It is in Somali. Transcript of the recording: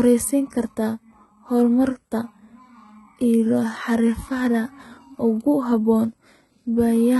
horseedi karta horumarinta ilo xirfadeed oo ku habboon baahiyaha